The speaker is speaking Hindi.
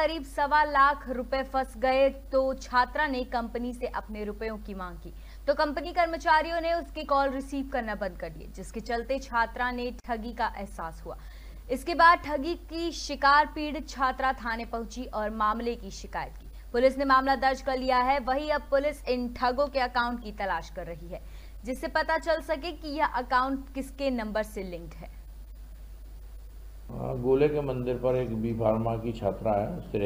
करीब सवा लाख रुपए फंस गए तो छात्रा ने कंपनी से अपने रुपयों की मांग की तो कंपनी कर्मचारियों ने उसके कॉल रिसीव करना बंद कर दिए जिसके चलते छात्रा ने ठगी का एहसास हुआ इसके बाद ठगी की शिकार पीड़ित छात्रा थाने पहुंची और मामले की शिकायत की पुलिस ने मामला दर्ज कर लिया है वही अब पुलिस इन ठगों के अकाउंट की तलाश कर रही है जिससे पता चल सके कि यह अकाउंट किसके नंबर से लिंक्ड है हाँ, गोले के मंदिर पर एक बी फार्मा की छात्रा है श्रेया